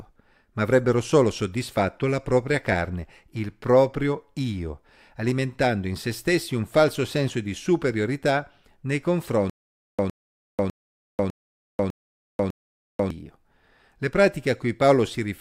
ma avrebbero solo soddisfatto la propria carne, il proprio io, alimentando in se stessi un falso senso di superiorità nei confronti Dio. Le pratiche a cui Paolo si